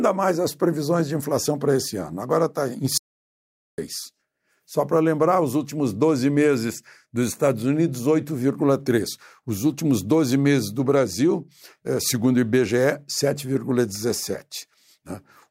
mais as previsões de inflação para esse ano. Agora está em 5,6%. Só para lembrar, os últimos 12 meses dos Estados Unidos, 8,3. Os últimos 12 meses do Brasil, eh, segundo o IBGE, 7,17. Né.